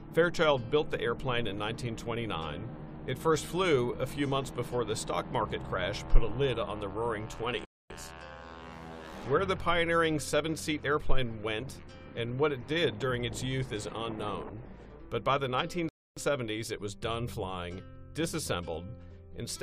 Fairchild built the airplane in 1929. It first flew a few months before the stock market crash put a lid on the roaring 20s. Where the pioneering seven seat airplane went and what it did during its youth is unknown. But by the 1970s, it was done flying, disassembled, and